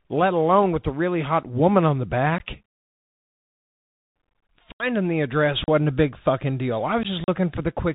let alone with a really hot woman on the back. Finding the address wasn't a big fucking deal. I was just looking for the quickest